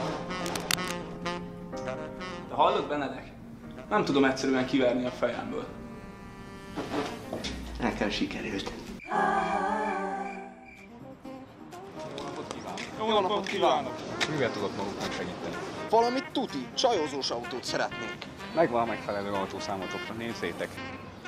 Te hallod, Benedek? Nem tudom egyszerűen kiverni a fejemből nekem sikerült. Jó napot kívánok! Mivel tudok maguknak segíteni? Valami tuti, csajozós autót szeretnék. Megvan a megfelelő autószámotokra, nézzétek.